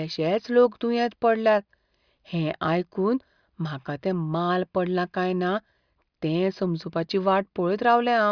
कितलेशेच लोक दुयेंत पडल्यात हें आयकून म्हाका तें माल पडलां काय ना तें समजुपाची वाट पळयत रावलें हांव.